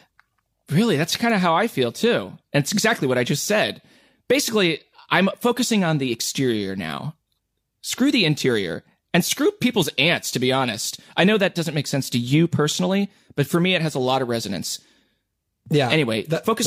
Really, that's kind of how I feel too. And it's exactly what I just said. Basically, I'm focusing on the exterior now. Screw the interior and screw people's ants to be honest. I know that doesn't make sense to you personally, but for me it has a lot of resonance. Yeah. Anyway, that, focus